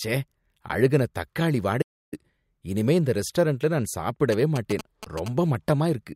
ச்சே! அழுகுன தக்காளி வாடை இனிமே இந்த ரெஸ்டாரண்ட்ல நான் சாப்பிடவே மாட்டேன். ரொம்ப மட்டமா இருக்கு!